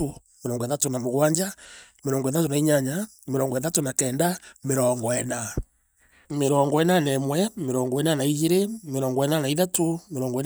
mirongo ithatu na mugwanja, mirongo ithatu na inyanya, mirongo ithatu na kenda, mirongo inna. mirongo inna na imwe, mirongo inna na iijri. mirongo inna na ithatu, mirongo